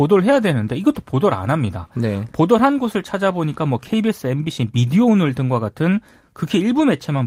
보도를 해야 되는데 이것도 보도를 안 합니다. 네. 보도를 한 곳을 찾아보니까 뭐 KBS, MBC, 미디어오늘 등과 같은 그렇게 일부 매체만